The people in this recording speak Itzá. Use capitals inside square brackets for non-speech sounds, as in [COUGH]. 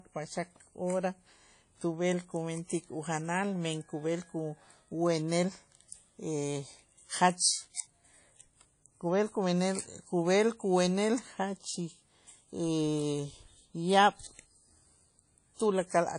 waxak hora tub'el kumentik ujanal men kub'el kuwenel [HESITATION] jach kub'el kumenel kub'el kuwenel jach [HESITATION] yaab' tulakal